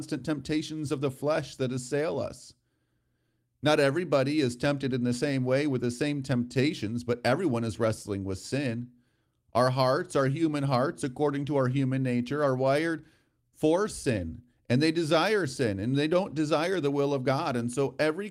temptations of the flesh that assail us. Not everybody is tempted in the same way with the same temptations, but everyone is wrestling with sin. Our hearts, our human hearts, according to our human nature, are wired for sin and they desire sin and they don't desire the will of God. And so every